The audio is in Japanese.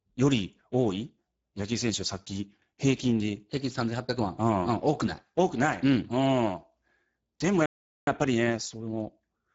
より多い野球選手さっき平均で。平均3800万。うん。うん、多くない。多くない。うん。うん。でもやっぱりね、それも、